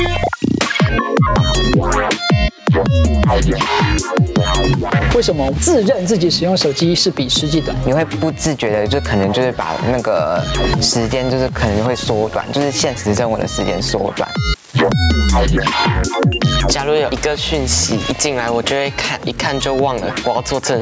为什么自认自己使用手机是比实际短？你会不自觉的，就可能就是把那个时间，就是可能会缩短，就是现实生活的时间缩短。假如有一个讯息一进来，我就会看，一看就忘了。我要做正